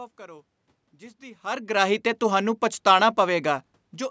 ਕਰੋ ਜਿਸ ਦੀ ਹਰ ਗ੍ਰਾਹੀ 'ਤੇ ਤੁਹਾਨੂੰ ਪਛਤਾਣਾ ਪਵੇਗਾ, ਜੋ